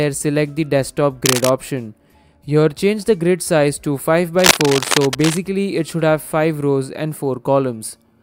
there select the desktop grid option. Here change the grid size to 5x4 so basically it should have 5 rows and 4 columns.